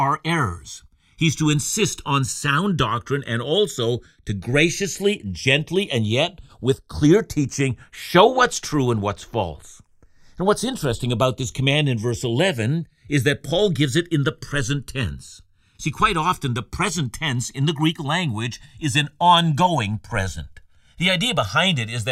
are errors. He's to insist on sound doctrine and also to graciously, gently, and yet with clear teaching show what's true and what's false. And what's interesting about this command in verse 11 is that Paul gives it in the present tense. See, quite often the present tense in the Greek language is an ongoing present. The idea behind it is that